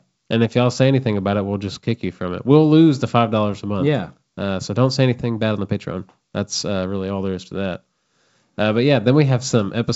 and if y'all say anything about it, we'll just kick you from it. We'll lose the five dollars a month. Yeah. Uh, so don't say anything bad on the Patreon. That's uh, really all there is to that. Uh, but yeah, then we have some